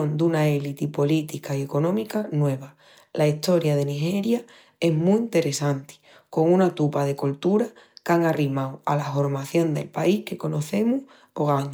duna eliti política i económica nueva. La estoria de Nigeria es mu enteressanti, con una tupa de colturas qu'an arrimau ala hormación del país que conocemus ogañu.